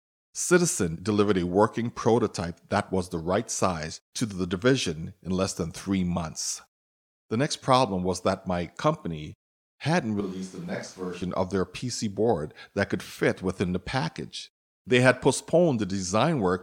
Citizen delivered a working prototype that was the right size to the division in less than three months. The next problem was that my company hadn't released the next version of their PC board that could fit within the package. They had postponed the design work